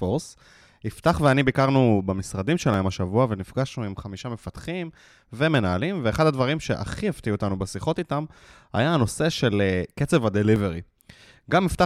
יפתח ואני ביקרנו במשרדים שלהם השבוע ונפגשנו עם חמישה מפתחים ומנהלים, ואחד הדברים שהכי הפתיעו אותנו בשיחות איתם היה הנושא של uh, קצב הדליברי. גם יפתח